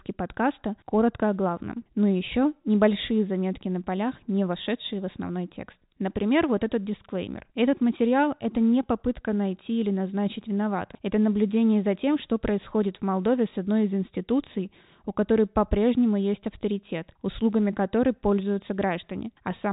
подкаста коротко о главном. Ну и еще небольшие заметки на полях, не вошедшие в основной текст. Например, вот этот дисклеймер. Этот материал – это не попытка найти или назначить виновата. Это наблюдение за тем, что происходит в Молдове с одной из институций, у которой по-прежнему есть авторитет, услугами которой пользуются граждане, а